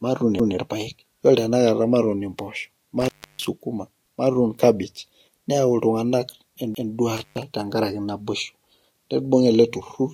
matuun irpaek. iyiolo tenakata matuun irpaek, matuun impoosho. sukuma. matuun kabej. neyau iltunganak eduata tenkaraki naboisho. nibung' ele tururur